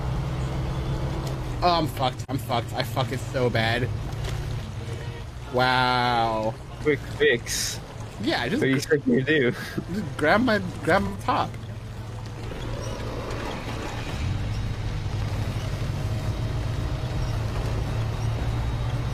Oh, I'm fucked. I'm fucked. I fuck it so bad. Wow. Quick fix. Yeah, I just. What do you expect me to do? Just grab my grab my top.